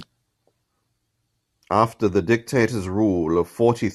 After the dictator's rule of fourty